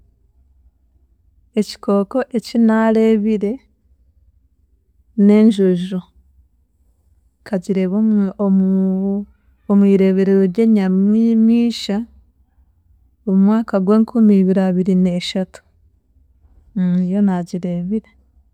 Ekikooko ekinaareebire n'enjojo, nkagireeba omu- omu omwireeberero ry'enyami mi- miisha omu mwaka gw'enkumibiri abiri n'eshatu niyo naagireebire.